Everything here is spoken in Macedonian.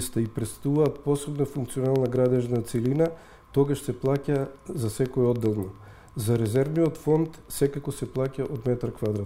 листа и представуваат посебна функционална градежна целина, тогаш се плаќа за секој одделно. За резервниот фонд секако се плаќа од метар